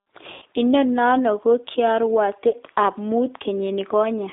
Inonon ko kiarawet tab mut kenyinikonye.